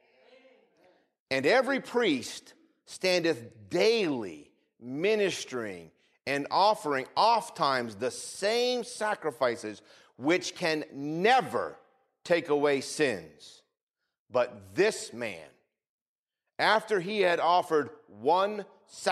And every priest standeth daily ministering and offering oft times the same sacrifices which can never take away sins. But this man, after he had offered one